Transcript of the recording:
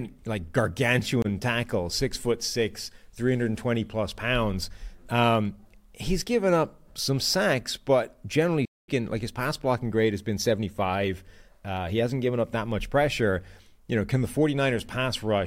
like gargantuan tackle, six foot six, 320 plus pounds. Um, he's given up some sacks, but generally speaking, like his pass blocking grade has been 75. Uh, he hasn't given up that much pressure. You know, can the 49ers pass rush